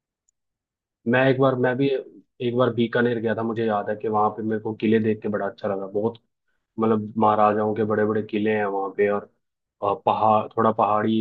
मैं एक बार मैं भी एक बार बीकानेर गया था मुझे याद है कि वहां पे मेरे को किले देख के बड़ा अच्छा लगा बहुत मतलब महाराजाओं के बड़े बड़े किले हैं वहाँ पे और अ, पहाड़ थोड़ा पहाड़ी